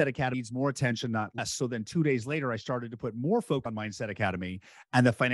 Academy needs more attention, not less. So then two days later, I started to put more focus on Mindset Academy and the